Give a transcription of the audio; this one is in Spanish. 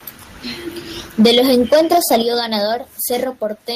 De los encuentros salió ganador Cerro Porteño